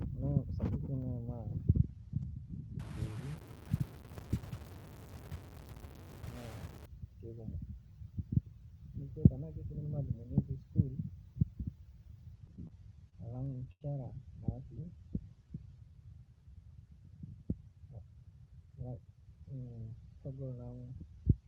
naa kikumok amu tenaa irmalimu kumok tee sukuul alang enkera natii naa